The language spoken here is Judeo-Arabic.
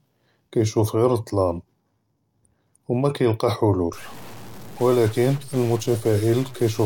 כּיִשוּף גִּיר אֶלְצְּלַאם וּמַכֵּלְקַא חֻלוּל וּלָקִין אֶלְמֻתְפַאֲל כּיִשוּף